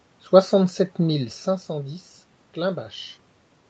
soixante-sept mille cinq cent dix Climbach